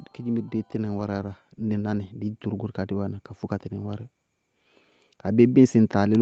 kedzimbire dɩ dɩɩ tɩnɩ ŋ wárɩ aráa, ñ dɩ ná nɩ, dɩɩ ɖoró goóre kaá dɩ wáana ka fóe ka tɩnɩ ŋ wárɩ. Abé bɩŋsɩ ŋ taa lɩ lɔ ŋ sɔkɔ